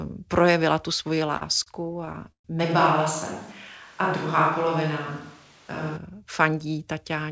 hm, projevila tu svoji lásku a nebála se. A druhá polovina eh, fandí Tatiáně,